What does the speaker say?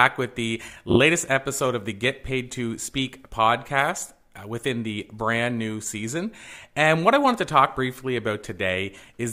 with the latest episode of the Get Paid to Speak podcast uh, within the brand new season. And what I wanted to talk briefly about today is